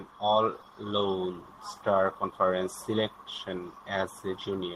All-Lone Star Conference selection as a junior.